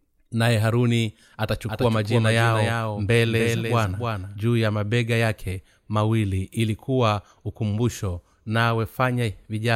naye haruni atachukua majina yao mbele za bwana juu ya mabega yake mawili ilikuwa ukumbusho nawe fanya